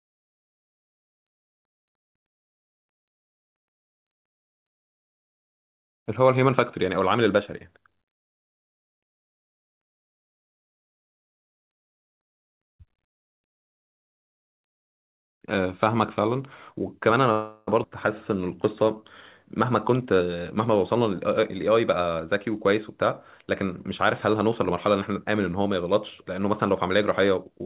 اللي هو الهيومن فاكتور يعني او العامل البشري يعني آه، فاهمك فعلا وكمان انا برضو كنت حاسس ان القصه مهما كنت آه، مهما وصلنا للاي اي بقى ذكي وكويس وبتاع لكن مش عارف هل هنوصل لمرحله ان احنا نامن ان هو ما يغلطش لانه مثلا لو في عمليه جراحيه